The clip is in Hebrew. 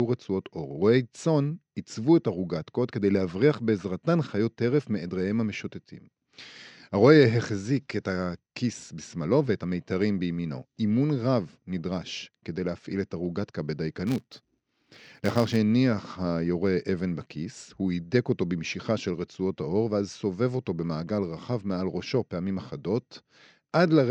רצועות אור. רועי צאן עיצבו את ערוגת כדי להבריח בעזרתן חיות טרף מעדריהם המשוטטים. הרועה החזיק את הכיס בשמאלו ואת המיתרים בימינו. אימון רב נדרש כדי להפעיל את ערוגתקה בדייקנות. לאחר שהניח היורה אבן בכיס, הוא הידק אותו במשיכה של רצועות האור, ואז סובב אותו במעגל רחב מעל ראשו פעמים אחדות, עד לרגע